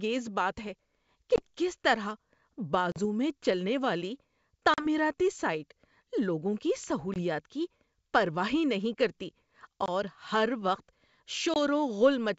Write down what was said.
انگیز بات ہے کہ کس طرح بازو میں چلنے والی تعمیراتی سائٹ لوگوں کی سہولیات کی پرواہ ہی نہیں کرتی اور ہر وقت شور و غل